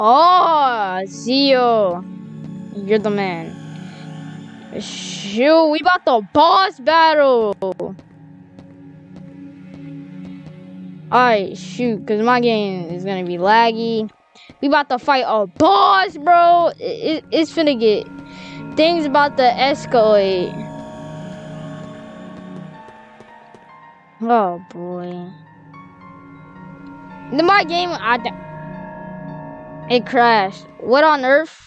Zeo. Oh, You're the man. Shoot, we about the boss battle. Alright, shoot, because my game is going to be laggy. We about to fight a boss, bro. It, it, it's finna get things about to escalate. Oh boy. In my game I it crashed. What on earth?